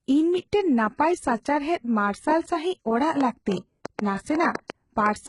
"ᱤᱧ ᱢᱤᱫᱴᱟᱝ ᱱᱟᱯᱟᱭ ᱥᱟᱪᱟᱨᱦᱮᱫ ᱢᱟᱨᱥᱟᱞ ᱥᱟᱹᱦᱤᱡ ᱚᱲᱟᱜ ᱞᱟᱹᱠᱛᱤ; ᱱᱟᱥᱮᱱᱟᱜ ᱯᱟᱨᱥᱟᱞ